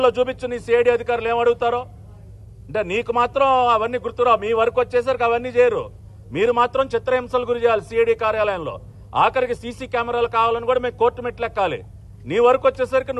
చూపించు నీ సిఐడి అధికారులు ఏమడుగుతారో అంటే నీకు మాత్రం అవన్నీ గుర్తురా మీ వరకు వచ్చేసరికి అవన్నీ చేయరు మీరు మాత్రం చిత్రహింసలు గురి చేయాలి సిఐడి కార్యాలయంలో ఆఖరికి సీసీ కెమెరాలు కావాలని కూడా మేము కోర్టు మెట్లెక్కాలి నీ వరకు వచ్చేసరికి